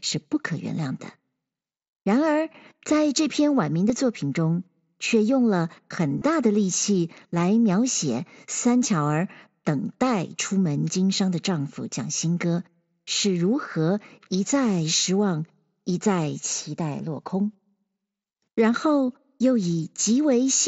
是不可原谅的。然而，在这篇晚明的作品中，却用了很大的力气来描写三巧儿等待出门经商的丈夫蒋新哥是如何一再失望、一再期待落空，然后。又以极为细